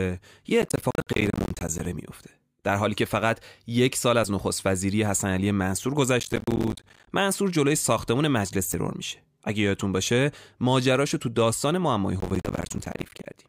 یه اتفاق غیر منتظره میفته در حالی که فقط یک سال از نخست وزیری حسن علی منصور گذشته بود منصور جلوی ساختمون مجلس ترور میشه اگه یادتون باشه ماجراشو تو داستان معمای هویدا براتون تعریف کردیم